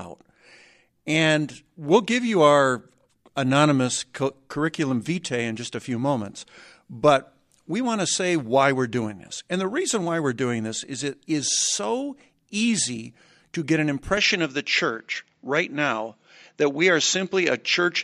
And we'll give you our anonymous cu- curriculum vitae in just a few moments. But we want to say why we're doing this. And the reason why we're doing this is it is so easy to get an impression of the church right now that we are simply a church